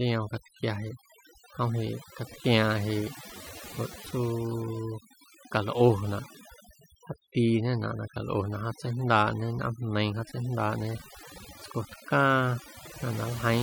nntioom catquia jeꞌ jom jeꞌ catquiaaⁿaⁿ jeꞌ joꞌ tsuu calꞌonaꞌ jaatiinaꞌ na calꞌonaꞌ jaatseijndaaꞌ nꞌoomjneiⁿ, jaatseijndaaꞌñe tscotcaaⁿ ꞌnaⁿ na nljeiiⁿ